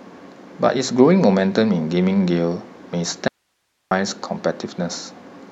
but its growing momentum in gaming gear may stem price competitiveness